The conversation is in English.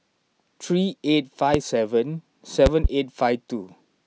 three eight five seven seven eight five two